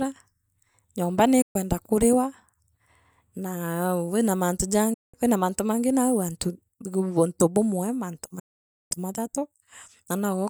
nyomba niikwenda kuuriwa naa wina mantu jaangi, wina mantu mangi nau one two wina mantu mangi untu buumwe mantu mathatu na nogwe